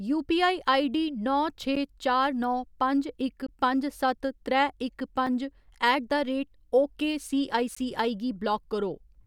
UPI ID नौ छे चार नौ पंज इक पंज सत्त त्रै इक पंज ऐट द रेट ओकेसीआईसीआई गी ब्लाक करो।